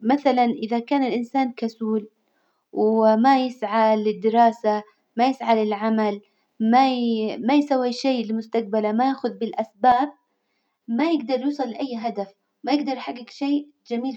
مثلا إذا كان الإنسان كسول وما يسعى للدراسة، ما يسعى للعمل، ما- ما يسوي شي لمستجبله، ما يأخذ بالأسباب، ما يجدر يوصل لأي هدف، ما يجدر يحجج شي جميل